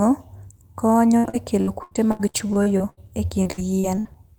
konyo e kelo kute mag chwoyo e kind yien.